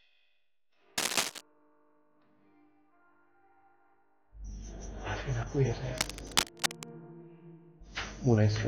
maafin aku ya sayang mulai